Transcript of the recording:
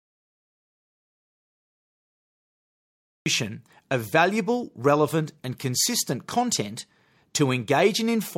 distribution of valuable, relevant, and consistent content to engage and